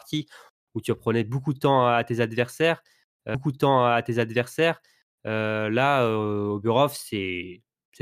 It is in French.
où tu reprenais beaucoup de temps à, tes adversaires. là, au bureau c'est, c'est